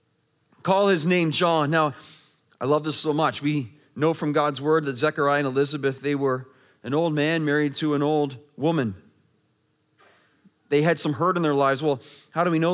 Call his name John. Now, I love this so much. We know from God's word that Zechariah and Elizabeth, they were an old man married to an old woman. They had some hurt in their lives. Well, how do we know